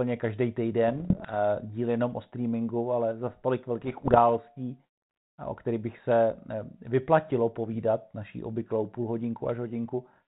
každý týden eh, díl jenom o streamingu, ale za tolik velkých událostí o který bych se eh, vyplatilo povídat naší obyklou půl hodinku až hodinku,